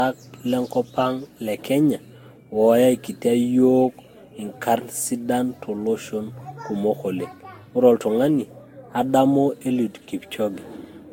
lenkopang enkenya ooyakita iyiiok inkarn sidan toloshon kumok oleng ore oltung'ani adamu eliud kipchoge